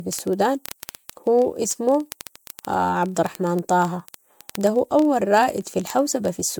في السودان هو اسمو عبد الرحمن طه ده هو أول رائد في الحوسبة في